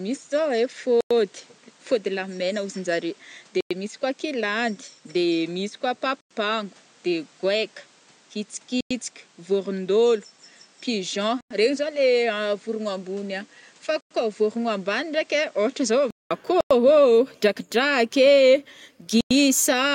misy zô ai fôdy, fôdilahimena ozy njare, de misy koà Kilandy, de misy koà papango, de goaika, hitsikitsika, vôrognondôlo, pigéon, regny zao le vorogno ambony any, fa kô vorogno ambany ndraiky ai, ôhatra zao akohô, drakidraky ee, gisa